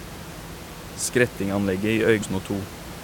Skretting-anlegget i Øygarden 2002.